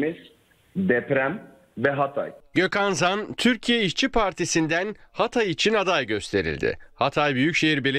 deprem, ve Hatay. Gökhan Zan, Türkiye İşçi Partisi'nden Hatay için aday gösterildi. Hatay Büyükşehir